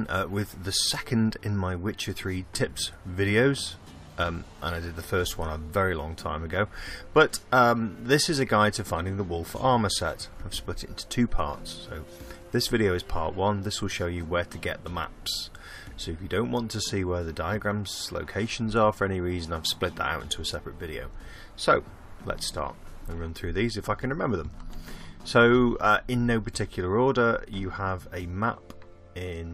uh, with the second in my Witcher 3 tips videos um, and I did the first one a very long time ago but um, this is a guide to finding the wolf armor set I've split it into two parts so this video is part one this will show you where to get the maps so if you don't want to see where the diagrams locations are for any reason I've split that out into a separate video so let's start and run through these if I can remember them so, uh, in no particular order, you have a map in